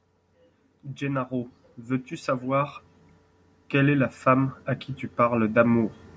Gennaro! veux-tu savoir quelle est la femme à qui tu parles d’amour?